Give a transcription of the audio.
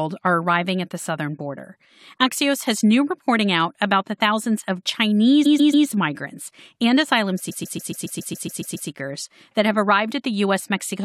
are arriving at the southern border. Axios has new reporting out about the thousands of Chinese migrants and asylum seekers that have arrived at the U.S. Mexico